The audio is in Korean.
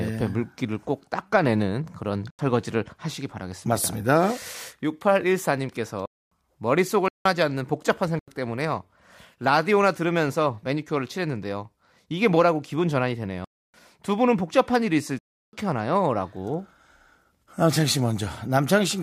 예. 옆에 물기를 꼭 닦아내는 그런 설거지를 하시기 바라겠습니다. 맞습니다. 6814님께서 머릿속을 떠나지 않는 복잡한 생각 때문에요. 라디오나 들으면서 매니큐어를 칠했는데요. 이게 뭐라고 기분 전환이 되네요. 두 분은 복잡한 일이 있을 어떻게 하나요? 라고. 남창희 씨 먼저. 남창희 씨는